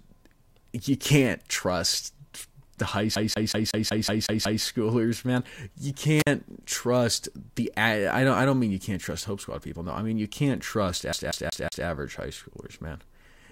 you can't trust high schoolers, man. You can't trust the I don't I don't mean you can't trust Hope Squad people. No, I mean you can't trust average high schoolers, man.